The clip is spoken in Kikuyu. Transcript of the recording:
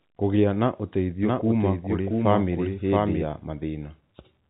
Kũgĩa na ũteithio kuuma kũrĩ bamĩrĩ hĩndĩ ya mathĩna